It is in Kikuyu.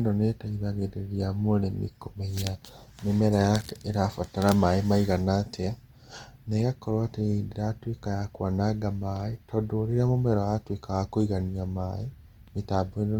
ĩno nĩiteithagĩrĩria mũrĩmi kũmenya mĩmera yake ĩrabatara maaĩ maigana atĩa na ĩgakorwo atĩ ndĩratuĩka ya kwananga maaĩ tondũ rĩrĩa mũmera watuĩka wa kũigania maaĩ, mĩtambo ĩno